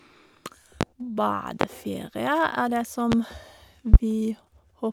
Badeferie er det som vi